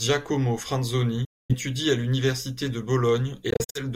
Giacomo Franzoni étudie à l'université de Bologne et à celle de